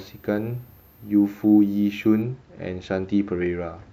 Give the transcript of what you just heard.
Kausikan Yu Foo Yee Shoon and Shanti Pereira